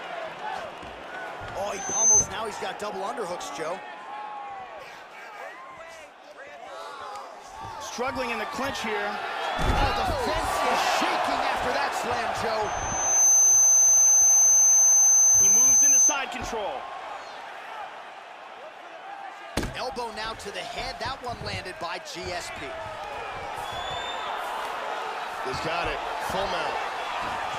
Oh, he pummels. Now he's got double underhooks, Joe. struggling in the clinch here. Oh, the fence is shaking after that slam, Joe. He moves into side control. Elbow now to the head. That one landed by GSP. He's got it. Full mount.